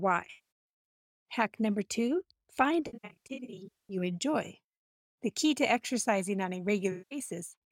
why. Hack number two find an activity you enjoy. The key to exercising on a regular basis